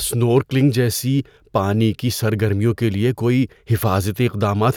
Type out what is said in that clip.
snorkelling جیسی پانی کی سرگرمیوں کے لیے کوئی حفاظتی اقدامات